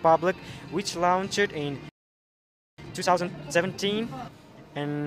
Republic, which launched in 2017 and